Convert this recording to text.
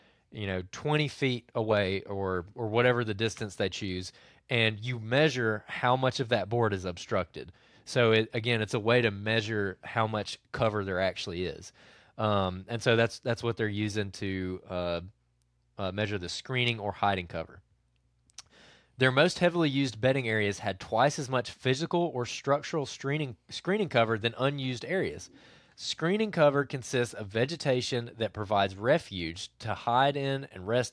you know, 20 feet away or, or whatever the distance they choose. And you measure how much of that board is obstructed. So it, again, it's a way to measure how much cover there actually is. Um, and so that's, that's what they're using to, uh, uh, measure the screening or hiding cover. Their most heavily used bedding areas had twice as much physical or structural screening, screening cover than unused areas. Screening cover consists of vegetation that provides refuge to hide in and rest